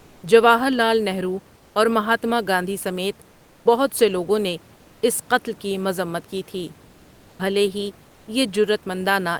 جواہر لعل نہرو اور مہاتما گاندھی سمیت بہت سے لوگوں نے اس قتل کی مذمت کی تھی بھلے ہی یہ جراؑتمندانہ